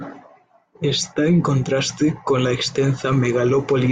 Está en contraste con la extensa megalópolis